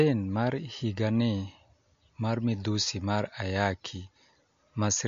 mar higani mar midhusi mar ayaki ma